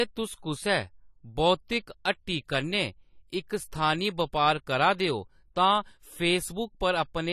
तुस कुसै बौतिक हट्टी कन्नै इक स्थानी बपार करा दे ओ तां फेसबुक पर अपने